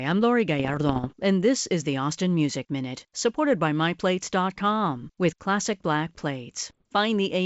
I'm Laurie Gallaway, and this is the Austin Music Minute, supported by MyPlates.com with classic black plates. Find the